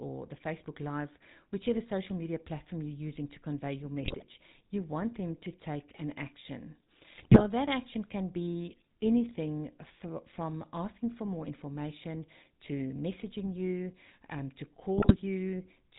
or the Facebook Live, whichever social media platform you're using to convey your message. You want them to take an action. Now, that action can be anything from asking for more information to messaging you, um, to call you,